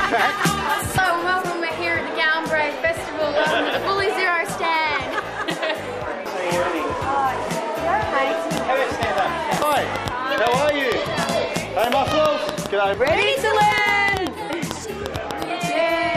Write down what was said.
that back. So welcome. Bullies are stand. Hi, how are you? Hey, muscles. G'day. Ready